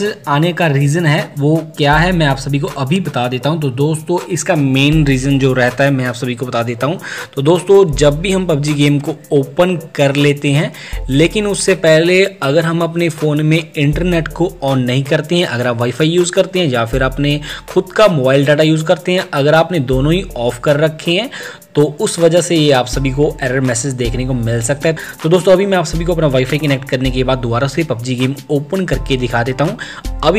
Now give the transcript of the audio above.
message आने का reason है वो क्या है मैं आप सभी को अभी बता देता हूँ तो दोस्तों इसका मेन रीज़न जो रहता है मैं आप सभी को बता देता हूँ तो दोस्तों जब भी हम पबजी गेम को ओपन ओपन कर लेते हैं लेकिन उससे पहले अगर हम अपने फ़ोन में इंटरनेट को ऑन नहीं करते हैं अगर आप वाईफाई यूज़ करते हैं या फिर आपने खुद का मोबाइल डाटा यूज़ करते हैं अगर आपने दोनों ही ऑफ़ कर रखे हैं तो उस वजह से ये आप सभी को एरर मैसेज देखने को मिल सकता है तो दोस्तों अभी मैं आप सभी को अपना वाईफाई कनेक्ट करने के बाद दोबारा से पबजी गेम ओपन करके दिखा देता हूँ अभी